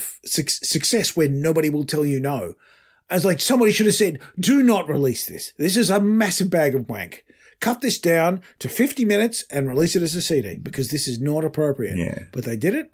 su- success where nobody will tell you no. As like somebody should have said, do not release this. This is a massive bag of wank. Cut this down to 50 minutes and release it as a CD because this is not appropriate. Yeah. But they did it